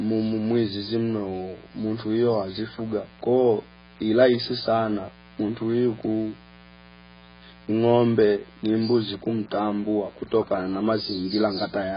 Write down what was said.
mumu mwizi zimnwo mutwia wa zifuga ko ilaisi sana muntui kuu, ngombe ni mbuzi kumtambua kutokana na mazingira ngata